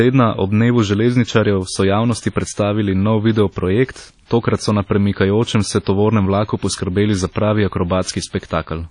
tedna, ob dnevu železničarjev, so javnosti predstavili nov video projekt, tokrat so na premikajočem se tovornem vlaku poskrbeli za pravi akrobatski spektakel.